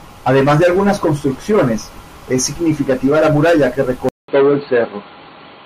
Además de algunas construcciones es significativa la muralla que recorre todo el cerro.